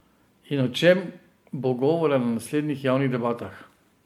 In o čem bo govora na naslednjih javnih debatah?